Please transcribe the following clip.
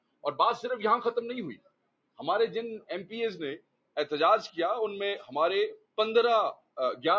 اور بات صرف یہاں ختم نہیں ہوئی ہمارے جن ایم پی ایز نے احتجاج کیا ان میں ہمارے پندرہ گیارہ